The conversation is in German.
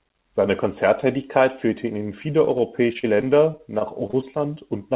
Seine Konzerttätigkeit führte ihn in viele europäische Länder, nach Russland und